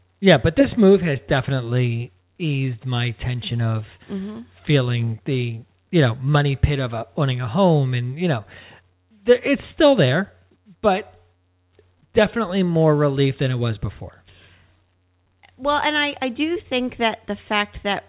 Yeah, but this move has definitely eased my tension of mm-hmm. feeling the you know money pit of a, owning a home and you know there, it's still there but definitely more relief than it was before well and I, I do think that the fact that